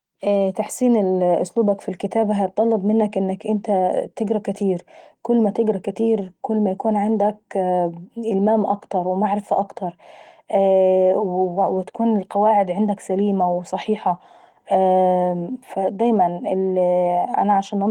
تحسين اسلوبك في الكتابة هيتطلب منك انك انت تقرا كتير. كل ما تقرا كاتير هيكون عندك إلمام أكتر ومعرفة أكتر، وتكون القواعد عندك سليمة وصحيحة. فدايما عشان انا